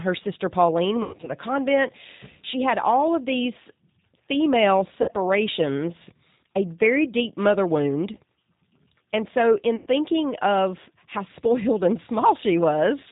her sister Pauline went to the convent. She had all of these female separations a very deep mother wound. And so, in thinking of how spoiled and small she was,